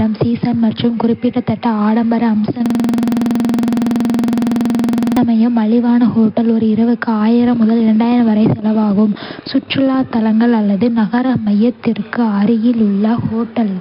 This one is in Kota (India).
சீசன் மற்றும் குறிப்பிட்ட ஆடம்பர அம்சங்களைப் சமயம் மலிவான ஹோட்டல் ஒரு இரவுக்கு முதல் வரை செலவாகும். சுற்றுலா தலங்கள் அல்லது நகர மையத்திற்கு அருகில் உள்ள ஹோட்டல்கள்